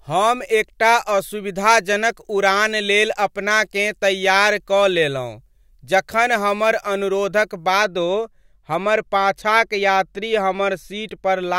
हम एकटा असुविधाजनक उड़ान लेल अपनाकेँ तैयार कऽ लेलहुँ जखन हमर अनुरोधक बादो हमर पाछाँक यात्री हमर सीट पर